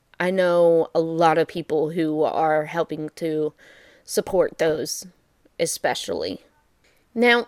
I know a lot of people who are helping to support those, especially. Now,